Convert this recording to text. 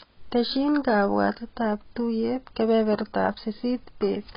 Tesyi kabwatetap tuiyet kebebertap sisit bet.